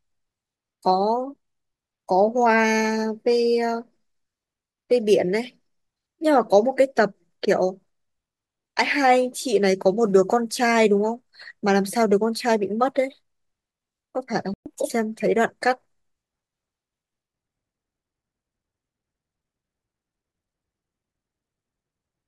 có có hoa về à, về biển này nhưng mà có một cái tập kiểu à, hai anh chị này có một đứa con trai đúng không mà làm sao đứa con trai bị mất đấy có phải không chị xem thấy đoạn cắt